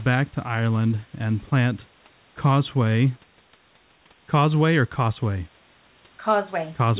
back to Ireland and plant Causeway. Causeway or Causeway? Causeway. Causeway.